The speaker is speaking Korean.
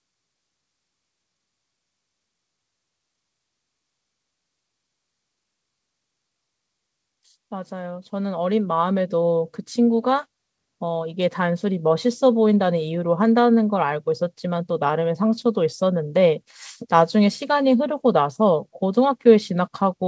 맞아요. 저는 어린 마음에도 그 친구가 어, 이게 단순히 멋있어 보인다는 이유로 한다는 걸 알고 있었지만 또 나름의 상처도 있었는데 나중에 시간이 흐르고 나서 고등학교에 진학하고